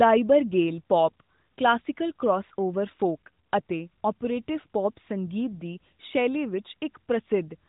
Kudaibergen pop, classical crossover folk ਅਤੇ operative pop ਸੰਗੀਤ ਦੀ ਸ਼ੈਲੀ ਵਿੱਚ ਇੱਕ ਪ੍ਰਸਿੱਧ